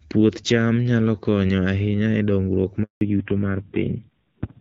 Puoth cham nyalo konyo ahinya e dongruok yuto mar piny